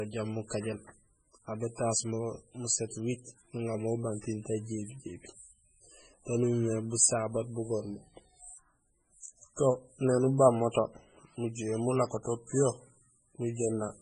jambi mukajéén, aw bétaas mo muséét wiic nuŋaar mo ubang tiin ta jébijébi taan imimé busaha bat bugoor mo to néni ubang mo to mujuhé mulakoto piyo gujééna